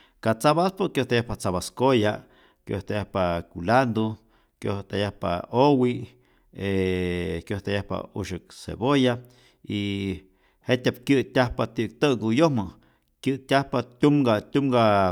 ka tzapaspä kyojtayjapa tzapas koya', kyojtayajpa kulantu, kyojtayajpa owi' ee kyojtayajpa usyäk cebolla, y jet'tya'p kyä'tyajpa ti'yäk tä'nhkuyojmä, kyä'tyajpa tyumka tyumk